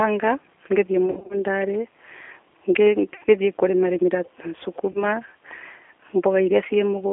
muthenya